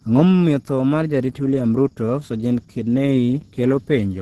Ang'o momiyo tho mar jarit William Ruto, Sajent Kenei kelo penjo?